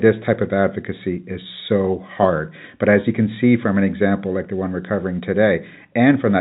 this type of advocacy is so hard. But as you can see from an example like the one we're covering today, and from